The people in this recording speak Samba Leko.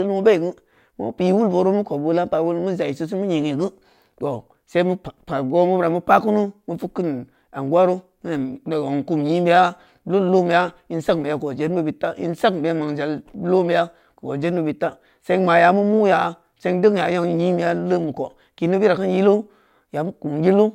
meu beri geu meu pi wul boru meu kob wola pah woli meu za’i sisu meu nyi’i geu tooh se mu pa-pa gomeubwa meu pah kunu meu vugkin anguwaru meu em de ong kum nyime’a tod lome in sang beya keu ojed meu beud ta in sang beya mangzal lo’on beya keu ojed meu beudta seng maya meu muya seng deng yan nyimeya leeme kou kid meu bira kein yilu ya meu kum yilu